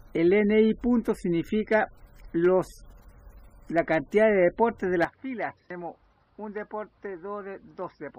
el NI punto significa los la cantidad de deportes de las filas. Tenemos un deporte, dos, dos